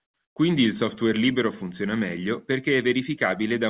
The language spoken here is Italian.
Quindi il software libero funziona meglio perché è verificabile da